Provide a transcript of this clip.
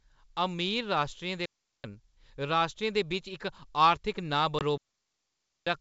अमीर राश्ट्रें दे कारण राश्ट्रें दे बिच्च इस आर्थिक नाबरोबरी मेरा